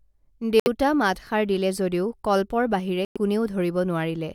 দেউতা মাতষাৰ দিলে যদিও কল্পৰ বাহিৰে কোনেও ধৰিব নোৱাৰিলে